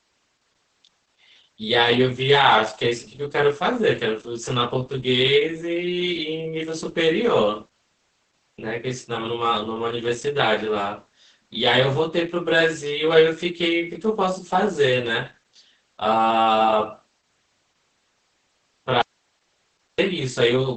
E aí eu vi, ah, acho que é isso aqui que eu quero fazer. Quero ensinar português e, e em nível superior, né? Que eu ensinava numa, numa universidade lá. E aí eu voltei pro Brasil, aí eu fiquei, o que que eu posso fazer, né? Ah, pra, isso. Aí eu,